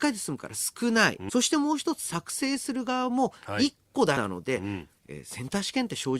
回で済むから少ない、うそしてもう一つ作成する側も1個だなので、はいうんえー、センター試験って正直